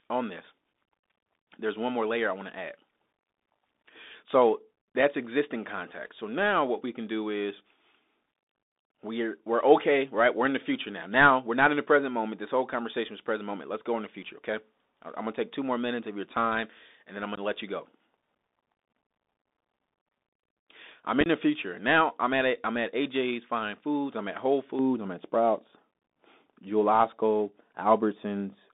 on this, there's one more layer I want to add. So that's existing context. So now what we can do is we're we're okay, right? We're in the future now. Now we're not in the present moment. This whole conversation was present moment. Let's go in the future, okay? I'm gonna take two more minutes of your time, and then I'm gonna let you go. I'm in the future now. I'm at a, I'm at AJ's Fine Foods. I'm at Whole Foods. I'm at Sprouts, Jewel Osco, Albertsons,